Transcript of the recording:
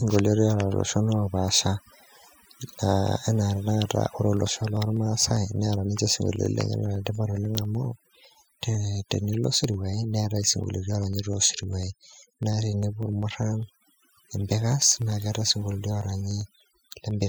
sing'olioti oota iloshon opaasha ena ore tenakata ore olosho lormaasai, neeta ninje ising'olioti lenyenak entipat amu tenilo siruai neetai isiong'olioti oranyi tosiruai. Ore naa tenepuo irmurran empikas, neetai isingolioti oranyi te